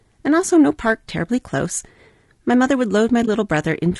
and also no park terribly close, my mother would load my little brother into